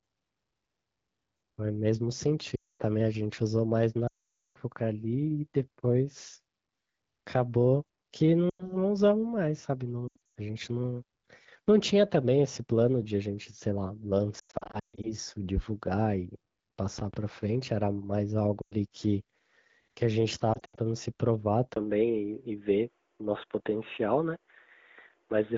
Foi o mesmo sentido também. A gente usou mais na época ali e depois acabou que não, não usamos mais, sabe? Não, a gente não, não tinha também esse plano de a gente, sei lá, lançar isso, divulgar e passar para frente. Era mais algo ali que que a gente estava tentando se provar também e, e ver o nosso potencial, né? Mas